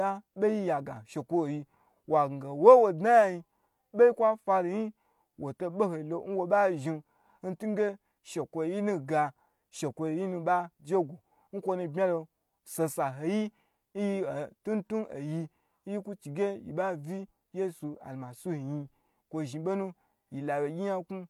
la ɓei ya ga she kwoyi, wange o wo n wo dnaya nyi ɓei n kwa fwalu nyi, woto nɓo ho lonwo ɓa zhnin, ntunge, she kwoyi nu ga, she kwoyi-i nu ɓaje gwo n kwonu ɓmya lo, saho saho yi nyi-oyi, tuntun, oyi nyi kwu chige, yi ɓa uyi yeisu almasihu nyi, kwo zhni ɓo nu, yilo awye gyi nyaknwu,